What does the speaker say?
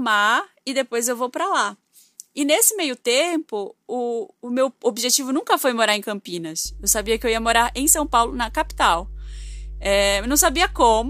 formar e depois eu vou para lá. E nesse meio tempo, o, o meu objetivo nunca foi morar em Campinas. Eu sabia que eu ia morar em São Paulo, na capital. É, eu não sabia como,